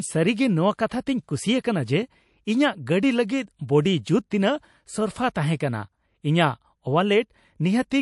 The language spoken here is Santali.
ᱥᱟᱹᱨᱤᱜᱮ ᱱᱚᱣᱟ ᱠᱟᱛᱷᱟ ᱛᱮᱧ ᱠᱩᱥᱤ ᱟᱠᱟᱱ ᱡᱮ ᱤᱧᱟᱹᱜ ᱜᱟᱹᱰᱤ ᱞᱟᱹᱜᱤᱫ ᱵᱚᱰᱤ ᱡᱩᱛ ᱛᱤᱱᱟᱹᱜ ᱥᱚᱨᱯᱷᱟ ᱛᱟᱦᱮᱸᱠᱟᱱᱟ; ᱤᱧᱟᱹᱜ ᱳᱣᱟᱞᱮᱴ ᱱᱤᱦᱟᱹᱛᱤ